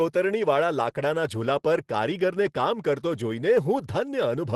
કોતરણીવાળા લાકડાના ઝૂલા પર કારીગરને કામ કરતો જોઈને હું ધન્ય અનુભવું